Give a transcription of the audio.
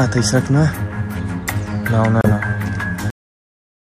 Thaís. Será que não é? Não, não não.